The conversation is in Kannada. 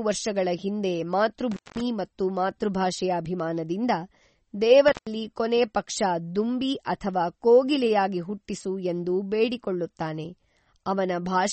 ವರ್ಷಗಳ ಹಿಂದೆ ಮಾತೃಭೂಮಿ ಮತ್ತು ಮಾತೃಭಾಷೆಯ ಅಭಿಮಾನದಿಂದ, ದೇವರಲ್ಲಿ ಕೊನೆ ಪಕ್ಷ ದುಂಬಿ ಅಥವಾ ಕೋಗಿಲೆಯಾಗಿ ಹುಟ್ಟಿಸು ಎಂದು ಬೇಡಿಕೊಳ್ಳುತ್ತಾನೆ, ಅವನ ಭಾಷೆ